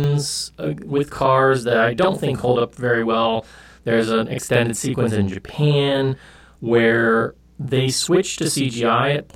scenes uh, with cars that I don't think hold up very well. There's an extended sequence in Japan where they switch to CGI at